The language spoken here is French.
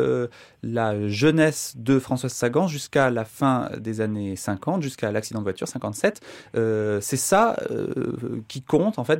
la jeunesse de Françoise Sagan jusqu'à la fin des années 50, jusqu'à l'accident de voiture 57, c'est ça qui compte en fait